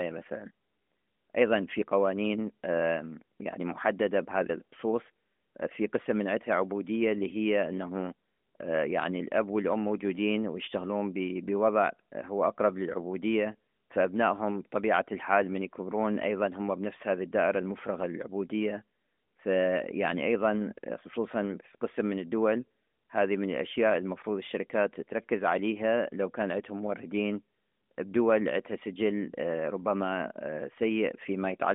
مثلا أيضا في قوانين يعني محددة بهذا الخصوص آه، في قسم من عدها عبودية اللي هي أنه يعني الأب والأم موجودين ويشتغلون بوضع هو أقرب للعبودية فأبنائهم طبيعة الحال من يكبرون أيضا هم بنفس هذه الدائرة المفرغة للعبودية فيعني أيضا خصوصا في قسم من الدول هذه من الأشياء المفروض الشركات تركز عليها لو كان عندهم موردين بدول عندها سجل آه، ربما آه، سيء فيما يتعلق